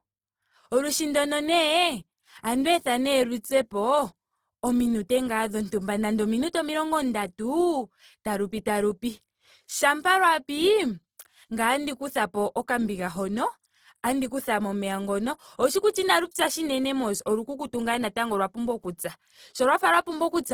Olwishi ndono nee ohandi etha nee lu pye po ominute ngaa dhontumba nenge ominute omilongo ndatu taku pi talupi. Shampa lwa piti. ngame otandi kuthapo okambiga hono. ngame otandi kuthamo omeya ngono. owu wete kutya inalu pya shinene mos. olukukutu ngaa natango olwa pumbwa pya. Sho lwa fa lwa pumbwa oku pya